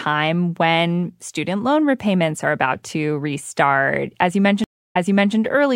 time when student loan repayments are about to restart. As you mentioned